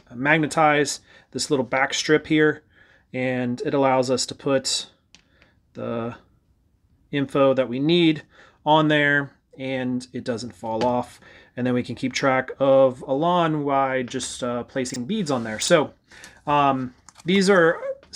magnetize this little back strip here and it allows us to put the info that we need on there and it doesn't fall off and then we can keep track of elan by just uh, placing beads on there so um, these are